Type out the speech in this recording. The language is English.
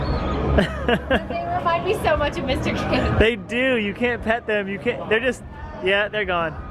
they remind me so much of Mr. King. They do. You can't pet them. You can't. They're just. Yeah, they're gone.